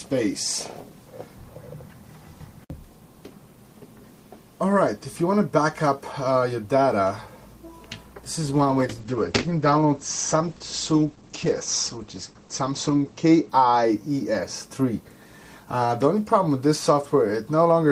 space. Alright, if you want to back up uh, your data, this is one way to do it. You can download Samsung KISS, which is Samsung K-I-E-S 3. Uh, the only problem with this software, it no longer